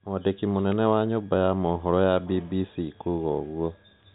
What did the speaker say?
Mwandĩki mûnene wa nyũmba mohoro BBC kuuga ûguo